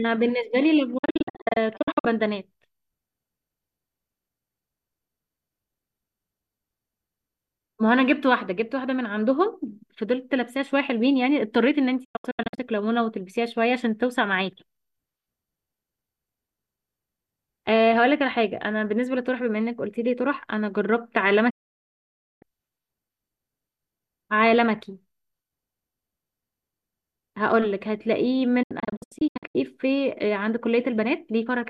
انا بالنسبه لي لافوال آه، طرح وبندانات ما هو انا جبت واحده جبت واحده من عندهم فضلت لابساها شويه حلوين يعني اضطريت ان انت تعصري على نفسك ليمونه وتلبسيها شويه عشان توسع معاكي أه هقول لك على حاجه انا بالنسبه للطرح بما انك قلت لي طرح انا جربت عالمكي عالمكي هقول لك هتلاقيه من بصي هتلاقيه في آه، عند كلية البنات ليه فرع